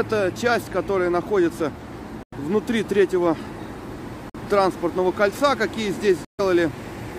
эта часть, которая находится внутри третьего транспортного кольца, какие здесь сделали